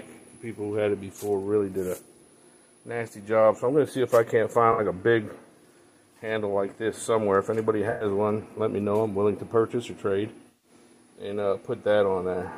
The people who had it before really did a nasty job. So I'm going to see if I can't find like a big handle like this somewhere. If anybody has one, let me know. I'm willing to purchase or trade and uh, put that on there.